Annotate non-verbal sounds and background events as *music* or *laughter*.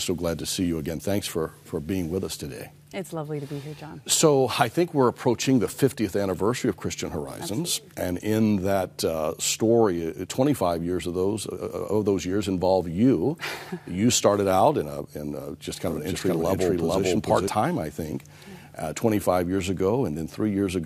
so glad to see you again. Thanks for, for being with us today. It's lovely to be here, John. So I think we're approaching the 50th anniversary of Christian Horizons, Absolutely. and in that uh, story, uh, 25 years of those uh, uh, of those years involve you. *laughs* you started out in a in a, just kind of an entry level position, part time, I think uh, 25 years ago, and then three years